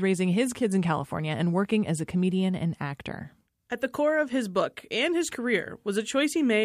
raising his kids in California and working as a comedian and actor. At the core of his book and his career was a choice he made